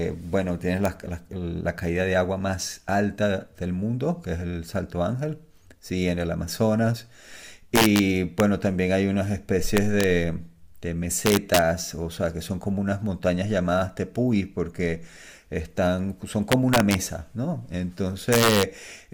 bueno, tienes la, la- la caída de agua más alta del mundo, que es el Salto Ángel, sí, en el Amazonas. Y bueno, también hay unas especies de, de mesetas, o sea, que son como unas montañas llamadas tepuis, porque están, son como una mesa, ¿no? Entonces,